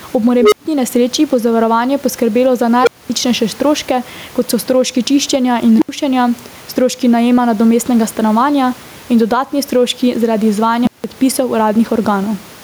Ob morebitni nesreči bo zavarovanje poskrbelo za najrazličnejše stroške, kot so stroški čiščenja in rušenja, stroški najema nadomestnega stanovanja in dodatni stroški zaradi izvajanja predpisov uradnih organov.